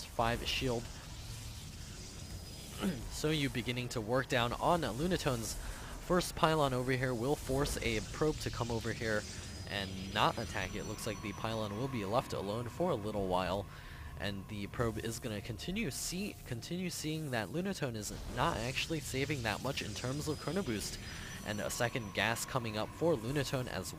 5 shield. Soyu beginning to work down on Lunatone's First pylon over here will force a probe to come over here and not attack it. Looks like the pylon will be left alone for a little while and the probe is going to continue see continue seeing that Lunatone is not actually saving that much in terms of Chrono Boost and a second gas coming up for Lunatone as